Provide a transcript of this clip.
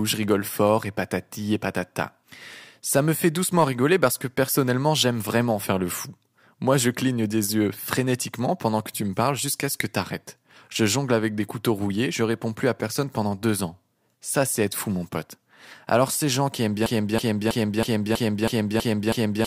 je rigole fort et patati et patata. Ça me fait doucement rigoler parce que personnellement j'aime vraiment faire le fou. Moi je cligne des yeux frénétiquement pendant que tu me parles jusqu'à ce que t'arrêtes. Je jongle avec des couteaux rouillés, je réponds plus à personne pendant deux ans. Ça c'est être fou mon pote. Alors ces gens qui aiment bien